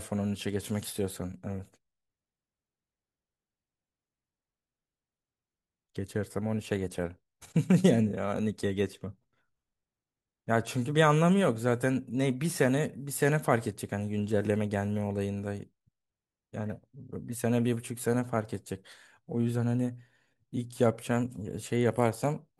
iPhone 13'e geçmek istiyorsan. Evet. Geçersem 13'e geçerim. Yani 12'ye geçmem. Ya çünkü bir anlamı yok. Zaten ne bir sene bir sene fark edecek hani güncelleme gelme olayında. Yani bir sene bir buçuk sene fark edecek. O yüzden hani ilk yapacağım şey yaparsam